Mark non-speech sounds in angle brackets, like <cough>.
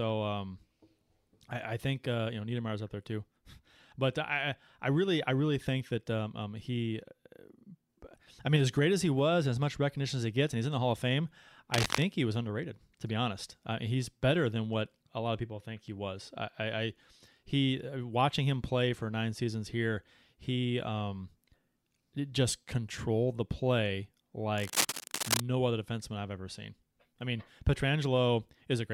So um, I, I, think uh, you know Niedermayer's up there too, <laughs> but I I really I really think that um, um, he. I mean, as great as he was, as much recognition as he gets, and he's in the Hall of Fame, I think he was underrated. To be honest, uh, he's better than what a lot of people think he was. I, I, I he watching him play for nine seasons here, he um, just controlled the play like no other defenseman I've ever seen. I mean, Pietrangelo is a